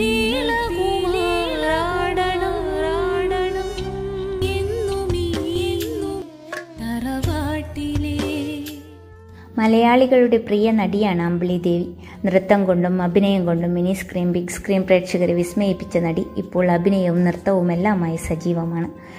നീലപ്പീ മലയാളികളുടെ പ്രിയ നടിയാണ് അമ്പിളി ദേവി നൃത്തം കൊണ്ടും അഭിനയം കൊണ്ടും മിനി സ്ക്രീൻ ബിഗ് സ്ക്രീൻ പ്രേക്ഷകരെ വിസ്മയിപ്പിച്ച നടി ഇപ്പോൾ അഭിനയവും നൃത്തവും എല്ലാമായി സജീവമാണ്